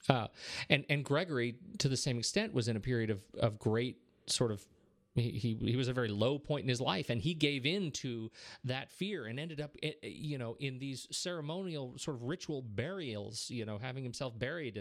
Uh, and and Gregory, to the same extent, was in a period of of great sort of he he was a very low point in his life and he gave in to that fear and ended up eh, eh, you know in these ceremonial sort of ritual burials you know having himself buried